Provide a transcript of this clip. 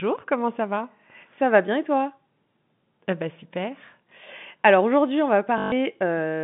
comment ça va Ça va bien et toi ah bah super. Alors aujourd'hui, on va parler euh,